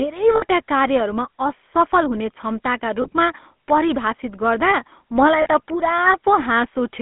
धेरैवटा कार्यहरूमा असफल हुने क्षमताका रूपमा परिभाषित गर्दा मलाई त पुरा पो हाँस उठ्यो।